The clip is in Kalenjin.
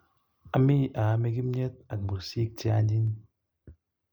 Ami aame kimnet ak mursik che anyiny